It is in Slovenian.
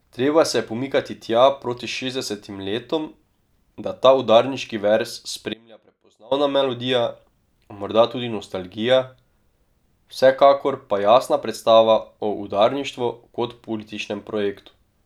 Treba se je pomikati tja proti šestdesetim letom, da ta udarniški verz spremlja prepoznavna melodija, morda tudi nostalgija, vsekakor pa jasna predstava o udarništvu kot političnem projektu.